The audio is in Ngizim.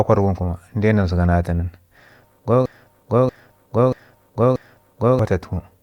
kwargun kuma in de nən zəgana atu nin. G- pata tuka.